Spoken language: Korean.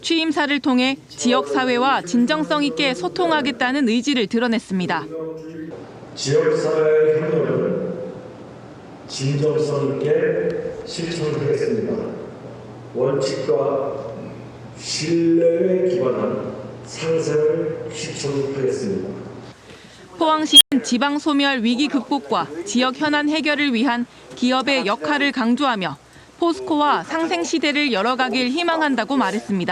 취임사를 통해 지역사회와 진정성 있게 소통하겠다는 의지를 드러냈습니다. 지역사회의 행동을 진정성 있게 실천하겠습니다. 원칙과 신뢰에 기반한 상생을 실천하겠습니다. 포항시는 지방 소멸 위기 극복과 지역 현안 해결을 위한 기업의 역할을 강조하며 포스코와 상생 시대를 열어가길 희망한다고 말했습니다.